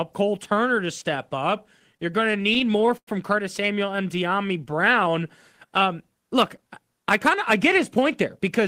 up, Cole Turner to step up. You're going to need more from Curtis Samuel and Dyami Brown. Um, look, I kind of I get his point there because